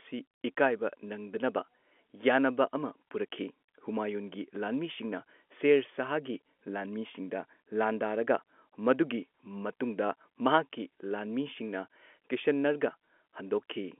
ꯑꯁꯤ ꯏꯀꯥꯏꯕ ꯅꯪꯗꯅꯕ ꯌꯥꯅꯕ ꯑꯃ ꯄꯨꯔꯛꯈꯤ ꯍꯨꯃꯥꯌꯨꯟꯒꯤ ꯂꯥꯟꯃꯤꯁꯤꯡꯅ ꯁꯦꯔ ꯁꯍꯥꯍꯒꯤ ꯂꯥꯟꯃꯤꯁꯤꯡꯗ ꯂꯥꯟꯗꯥꯔꯒ ꯃꯗꯨꯒꯤ ꯃꯇꯨꯡꯗ ꯃꯍꯥꯛꯀꯤ ꯂꯥꯟꯃꯤꯁꯤꯡꯅ ꯀꯤꯁꯟꯅꯔꯒ ꯍꯟꯗꯣꯛꯈꯤ ꯫